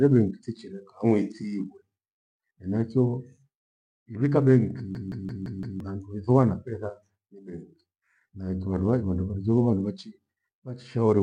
benki tichirekaa hamwichiivwe. Henachio iwika benki handuwethoa na petha ni benki na ikiwa rua kivandu wakitholova luvachi vachishauriwa